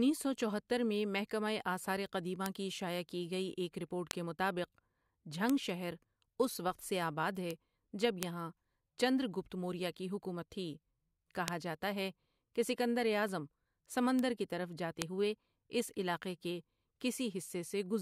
انیس سو چوہتر میں محکمۂ آثارِ قدیمہ کی شائع کی گئی ایک رپورٹ کے مطابق جھنگ شہر اس وقت سے آباد ہے جب یہاں چندر گْپت موریا کی حکومت تھی کہا جاتا ہے کہ سکندرِاعظم سمندر کی طرف جاتے ہوئے اس علاقے کے کسی حِصے سے